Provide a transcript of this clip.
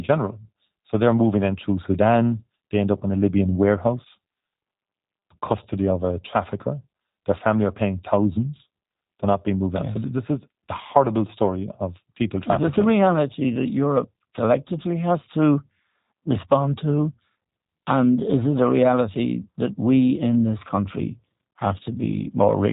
general so they're moving in through Sudan. They end up in a Libyan warehouse, custody of a trafficker. Their family are paying thousands. They're not being moved on. Yes. So this is the horrible story of people trafficking. Is this a reality that Europe collectively has to respond to? And is it a reality that we in this country have to be more